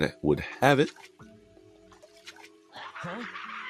would have it.